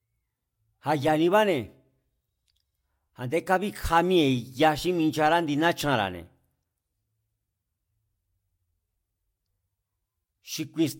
a̱ ya̱nibáne̱ a̱ndé kabíkja míée̱ ya xí michará ndi náchanra̱ne̱, xi kui